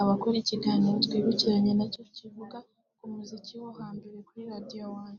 akora ikiganiro Twibukiranye nacyo kivuga ku muziki wo hambere kuri Radio One